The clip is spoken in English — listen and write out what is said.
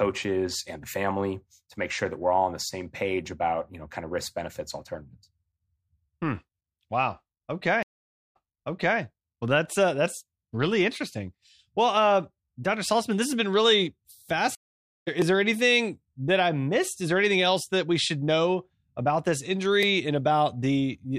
coaches and the family to make sure that we're all on the same page about you know kind of risk benefits alternatives hmm wow okay well that's uh that's really interesting well uh dr saltzman this has been really fascinating there is there anything that i missed is there anything else that we should know about this injury and about the